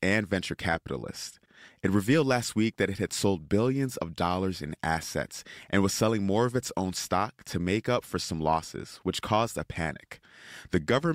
and venture capitalists. It revealed last week that it had sold billions of dollars in assets and was selling more of its own stock to make up for some losses, which caused a panic. The government